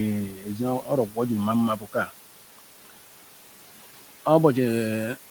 ezi oro okukwo jiri mahj nmah bu kah obochi